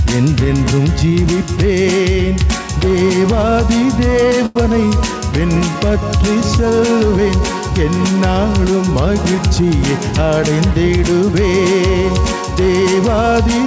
என்றென்றும் ஜீவிப்பேன் தேவாதி தேவனை பின்பற்றி செல்வேன் என்னாலும் மகிழ்ச்சியை அடைந்திடுவே